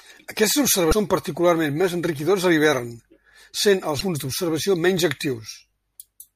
Aquestes observacions són particularment més enriquidores a l'hivern, sent els punts d'observació menys actius.